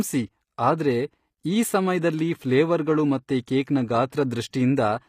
ಕ್ಷಮ್ಸಿ, ಆದ್ರೆ ಈ ಸಮಯ್ದಲ್ಲಿ ಫ್ಲೇವರ್ಗಳು ಮತ್ತೆ ಕೇಕ್ನ ಗಾತ್ರದ್ ದೃಷ್ಟಿಯಿಂದ